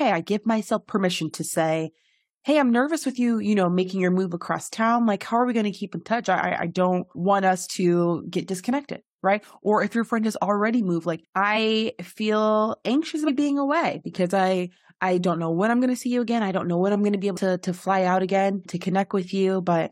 I give myself permission to say, Hey, I'm nervous with you, you know, making your move across town. Like, how are we going to keep in touch? I, I don't want us to get disconnected right? Or if your friend has already moved, like I feel anxious you being away because I I don't know when I'm going to see you again. I don't know when I'm going to be able to to fly out again to connect with you, but